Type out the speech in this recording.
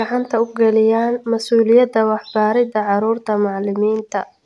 gacanta u galiyaan mas'uuliyadda waxbaridda carruurta macallimiinta.